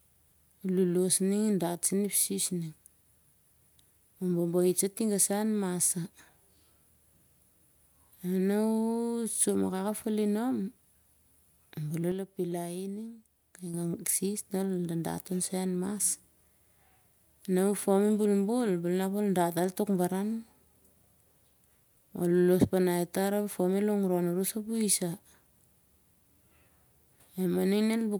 uh lolosh ning uh dat sen ep sis ning. uh babait sah tinga sah an mas sah. na uh som akak ep falinom. bel ol apilai i ning kai sis nah ol dadat on sai han mas. na uh ep fom i bulbul bel unap ol dat al tok baran, ol lolosh panai tar ap ep fom el hongron orosap uh his sah. e mading na el